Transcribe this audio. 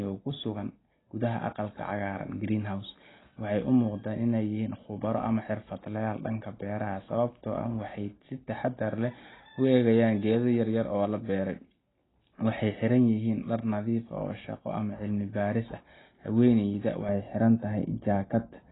oo ku sugan gudaha aqalka cagaaran greenhouse. Waxay u muuqdaan inay yihiin khubaro ama xirfadlayaal dhanka beeraha ah, sababtoo ah waxay si taxaddar leh u eegayaan geedo yaryar oo la beeray. Waxay xiran yihiin dhar nadiif ah oo shaqo ama cilmi baaris ah , haweeneyduna waxaay xiran tahay jaakad